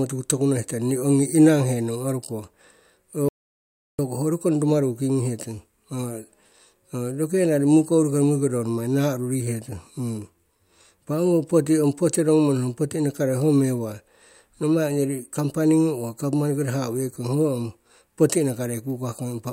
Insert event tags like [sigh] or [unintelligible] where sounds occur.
tuku toku nohihe tong, ni ongi inanghe nong oruko. Ong, ro, roko ho rokong rumaru king ngihetong, [hesitation] ro rokenari mukouru kori murukiro, ro nommai na'aru rihetong. [hesitation] Impa ongo poti, ong poti rorogummo [unintelligible] poti inakarei ho mewa. Nommai ongyori kampani uwa gavaman ngori haha'a we'ekong hoho ong poti inakarei kukakong, impa